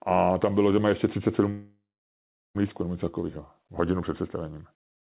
A tam bylo, že má ještě 37 lístků nebo něco takového. Hodinu před představením.